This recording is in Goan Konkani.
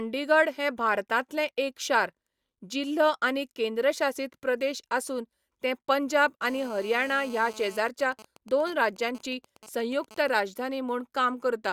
चंडीगढ हें भारतांतलें एक शार, जिल्हो आनी केंद्रशासित प्रदेश आसून तें पंजाब आनी हरियाणा ह्या शेजारच्या दोन राज्यांची संयुक्त राजधानी म्हूण काम करता.